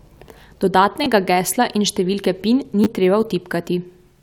Dodatnega gesla in številke pin ni treba vtipkati.